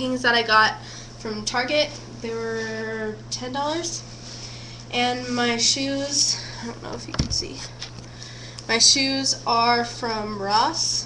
that I got from Target. They were $10. And my shoes, I don't know if you can see. My shoes are from Ross.